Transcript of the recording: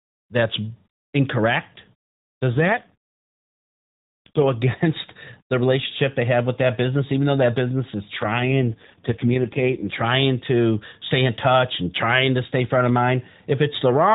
that's incorrect, does that go against the relationship they have with that business, even though that business is trying to communicate and trying to stay in touch and trying to stay front of mind. If it's the wrong